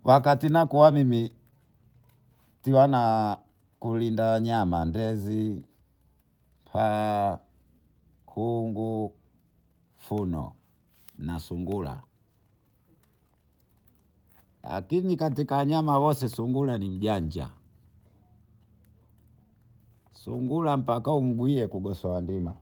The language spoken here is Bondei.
wakati nakua mimi tiwana na kulinda wanyama, ndezi, faa, nkungu, funo na sungura, lakini katika wanyama wose, sungura ni mjanja, Sungura mpaka umgwie nkugosoa ndima,